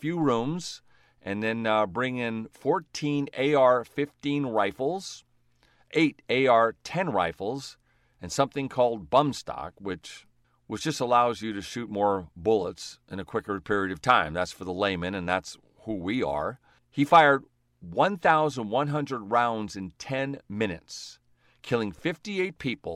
few rooms and then uh, bring in 14 AR 15 rifles, 8 AR 10 rifles, and something called bump stock, which which just allows you to shoot more bullets in a quicker period of time. That's for the layman, and that's who we are. He fired 1,100 rounds in 10 minutes, killing 58 people